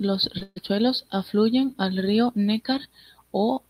los riachuelos afluyen al Río Neckar o